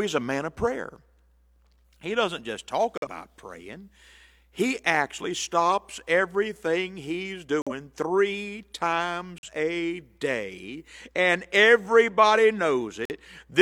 he's a man of prayer. He doesn't just talk about praying he actually stops everything he's doing three times a day, and everybody knows it.